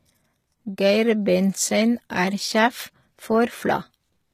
Geir Bentzen er sjef for FLA.